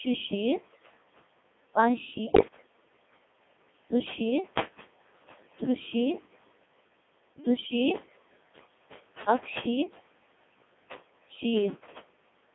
سَت، ٲٹھ، نَو، دَہ۔